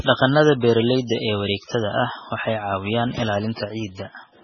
Dhaqannada beeralayda ee wareegtada ah waxay caawiyaan ilaalinta ciidda.